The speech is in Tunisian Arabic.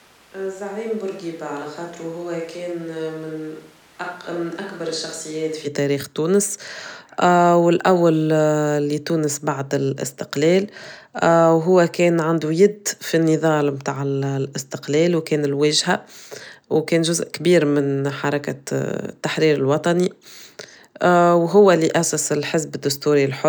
زعيم بورجيبة على خاطره هو كان من أكبر الشخصيات في تاريخ تونس والأول لتونس بعد الاستقلال وهو كان عنده يد في النضال بتاع الإستقلال وكان الواجهة وكان جزء كبير من حركة التحرير الوطني وهو اللي أسس الحزب الدستوري الحر